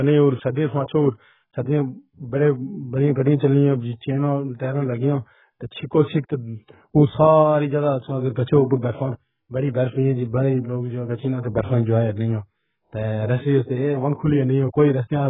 انیل تے سنجے سواں سدھے وڈے وڈی۔ گڈیاں چلنیاں نی جی چین ٹائر لگی ہو تو چھکّو چھکّ۔ تو او ساری جگہ اگر غزل پہ برف تے وڈی برف۔ وڈے لوگ جو پچھے برف جو نہیں اے راستے توں ون کھلی نہیں ہو۔ کوئی راستہ